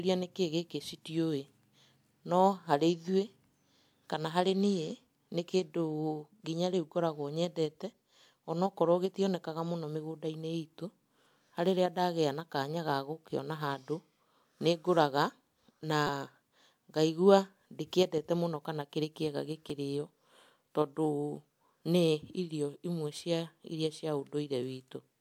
nĩkĩĩ gĩkĩ citiũĩ. No harĩ ithuĩ kana harĩ niĩ nĩ kĩndũ nginya rĩu ngoragwo nyendete onokorwo gĩtionekaga mũno mĩgũnda-inĩ itũ, rĩrĩa ndagĩa na kanya ga gũkĩona handũ nĩngũraga na ngaigua ndĩkĩendete mũno kana kĩrĩ kĩega gĩkĩrĩo, tondũ nĩ irio imwe iria cia ũndũire witũ.